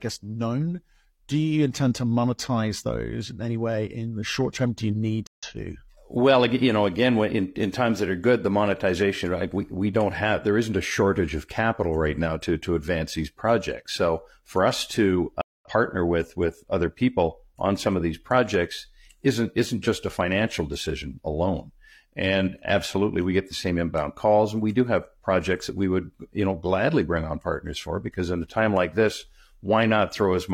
guess, known. Do you intend to monetize those in any way in the short term? Do you need to? Well, you know, again, in, in times that are good, the monetization, right? We, we don't have, there isn't a shortage of capital right now to, to advance these projects. So for us to partner with, with other people on some of these projects isn't, isn't just a financial decision alone. And absolutely, we get the same inbound calls, and we do have projects that we would, you know, gladly bring on partners for because in a time like this, why not throw as